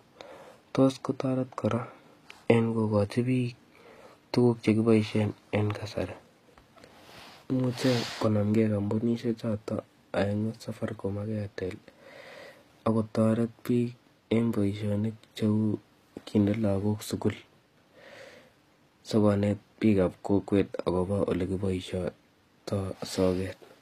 Tos kotoret kora en kokochi biik tuguk che kiboisien en kasari. Imuche konamkee kampunishek chotok safaricom ak airtel, akotoret biik en boisonik cheu kinde lagok sukul, sikonet biik ap kokwet akobo ole kiboisoitoi soket,